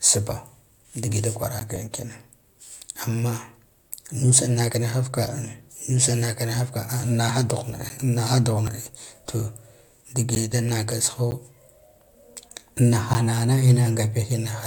sba da giɗa kuwar dayon kina amma, nusa naka niha fka a a nusa naka nihafka a a an naha duhna a to dage dan naka tsho an nahha na ha nahine ngaba hin nahha